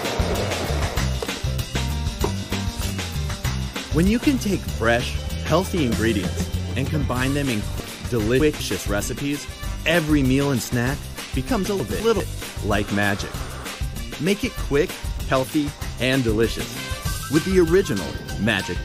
When you can take fresh, healthy ingredients and combine them in quick, delicious recipes, every meal and snack becomes a little bit like magic. Make it quick, healthy, and delicious with the original Magic